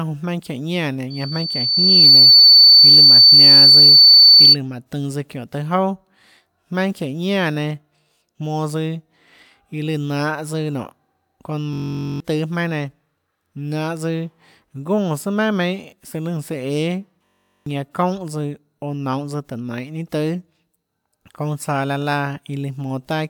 çiáhå ñánã nenã ñanã jmaønâ çiáhå jñínãnenã iã lùã mánhå jnianå tsøã iã lùã mánhå tønå tsøã çiónhå tùâ jouà jmaønâ çiáhå ñánã nenã jmonå tsøã iã lùã nanhå tsøã nonê çounã nainhå iâ lùã tùâ jmaønâ nenã nanhå tsøã gónã sùà maønà meinhâ søã lùnã søã õâ ñanã çoúnhã tsøã oå nounhå tsøã tùhå nainhå ninâ tùâ çounã tsaå laã laã iã lùã jmonã taâ